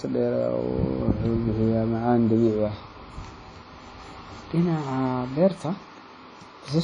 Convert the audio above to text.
dheeraadaa oo wuxuu bixiyaa macaan dabiici ah. Dhinaca beerta, basasha